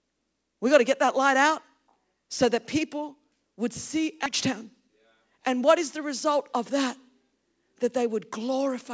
We've got to get that light out so that people would see our Bridgetown. And what is the result of that? That they would glorify.